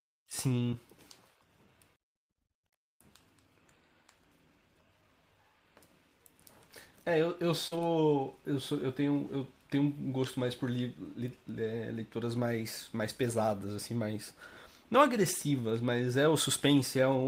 Sim, É, eu, eu sou. Eu sou. Eu tenho. Eu tenho um gosto mais por li, li- é, leituras mais, mais pesadas, assim, mais. Não agressivas, mas é o suspense, é um.